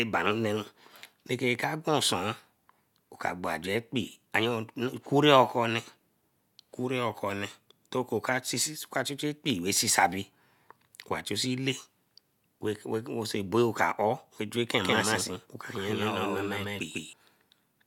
banru neru raka quan gwan osun oka gbo ajo ekpee kori okone, oka chu chu ekpee wey see abi, wa chu see lay, weson aboyo ka oou wey juenke masan oka yan anu ra nama ekpee,